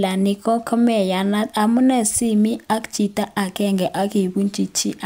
Ni komeyanat, amune sii imi ak chito age ago ibo chi